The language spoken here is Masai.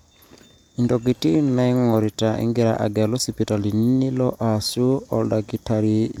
intokitin naaing'ori igira agelu sipitali nilo aashu oldakitari